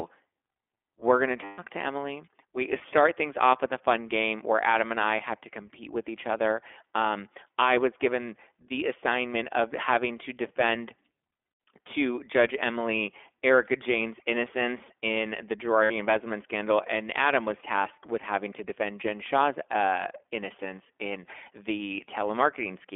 we're going to talk to Emily. We start things off with a fun game where Adam and I have to compete with each other. Um, I was given the assignment of having to defend to Judge Emily Erika Jayne's innocence in the Girardi embezzlement scandal, and Adam was tasked with having to defend Jen Shah's uh, innocence in the telemarketing scheme,